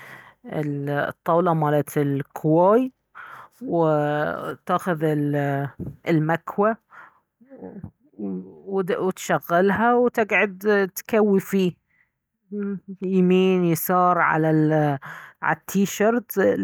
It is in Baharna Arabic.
الطاولة مالة الكواي وتاخذ المكوى وتشغلها وتقعد تكوي فيه يمين يسار على التشيرت لين